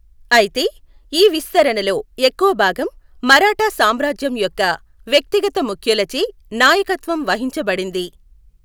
అయితే, ఈ విస్తరణలో ఎక్కువ భాగం మరాఠా సామ్రాజ్యం యొక్క వ్యక్తిగత ముఖ్యులచే నాయకత్వం వహించబడింది.